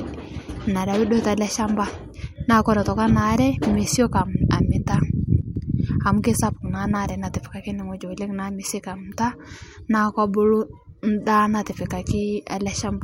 nerawi duo talee shampa naa kore otoki ana aree mesioki amitaa amu keisapuk naa ana aree natipikaki ene ng'oji naaku mesioki amita naa kobulu ndaa natipikaki ale shampa